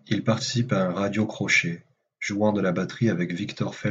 il participe à un radio-crochet, jouant de la batterie avec Victor